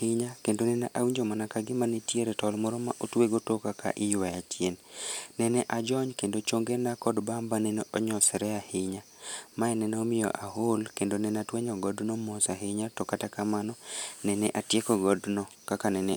ahinya, kendo nene awinjo mana kagima nitiere tol moro ma otwego toka ka iywaya chien,. Nene ajony kendo chongena kod bamba nene onyosre ahinya. Mae nene omiyo ahol kendo nene atwenyo godno mos ahinya. To kata kamano, nene atieko godno kaka nene